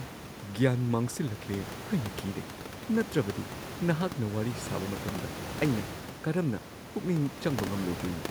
ꯒ꯭ꯌꯥꯟ ꯃꯥꯡꯁꯤꯜꯂꯛꯂꯦ ꯍꯥꯏꯅ ꯀꯤꯔꯦ, ꯅꯠꯇ꯭ꯔꯕꯗꯤ, ꯅꯍꯥꯛꯅ ꯋꯥꯔꯤ ꯁꯥꯕ ꯃꯇꯝꯗ ꯑꯩꯅ ꯀꯔꯝꯅ ꯄꯨꯛꯅꯤꯡ ꯆꯪꯕ ꯉꯝꯂꯣꯏꯗꯣꯏꯅꯣ? (ꯃꯔꯨꯞ ꯱)